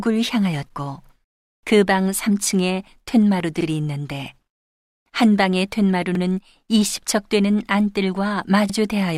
북을 향하였고 그 방 삼층에 툇마루들이 있는데 한 방의 툇마루는 이십척 되는 안뜰과 마주대하였고